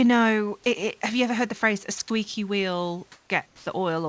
know, it, it, have you ever heard the phrase "a squeaky wheel gets the oil"